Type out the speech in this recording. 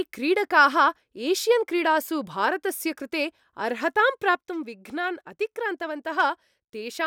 क्रीडकाः एशियन्क्रीडासु भारतस्य कृते अर्हतां प्राप्तुं विघ्नान् अतिक्रान्तवन्तः तेषां